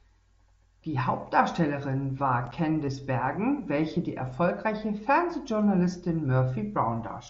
Die Hauptdarstellerin war Candice Bergen, welche die erfolgreiche Fernsehjournalistin "Murphy Brown"